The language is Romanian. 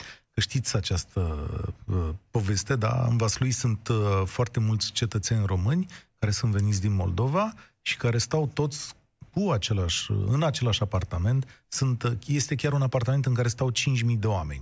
că știți această uh, poveste, da. în Vaslui sunt uh, foarte mulți cetățeni români care sunt veniți din Moldova, și care stau toți cu același, în același apartament. Sunt, este chiar un apartament în care stau 5.000 de oameni.